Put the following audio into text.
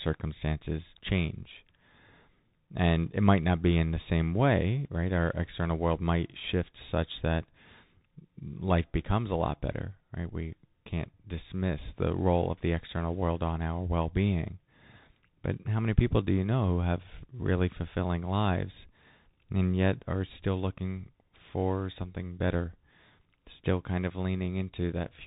circumstances change. And it might not be in the same way, right? Our external world might shift such that life becomes a lot better, right? We can't dismiss the role of the external world on our well being. But how many people do you know who have really fulfilling lives and yet are still looking for something better, still kind of leaning into that